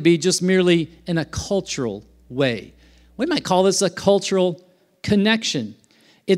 be just merely in a cultural way. We might call this a cultural connection. It's,